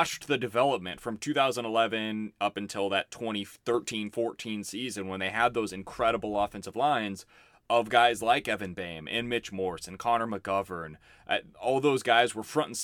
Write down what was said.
watched the development from 2011 up until that 2013-14 season when they had those incredible offensive lines of guys like Evan Boehm and Mitch Morse and Connor McGovern. Uh, all those guys were front and